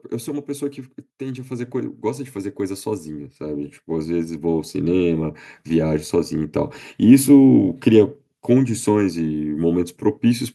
Eu sou uma pessoa que tende a fazer coisa... Gosta de fazer coisa sozinha, sabe? Tipo, às vezes vou ao cinema, viajo sozinho e tal. E isso cria condições e momentos propícios